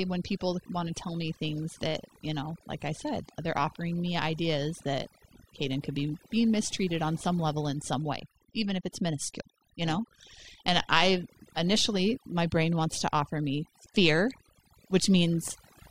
when people want to tell me things that, you know, like I said, they're offering me ideas that Caden could be being mistreated on some level in some way, even if it's minuscule you know? And I initially, my brain wants to offer me fear, which means,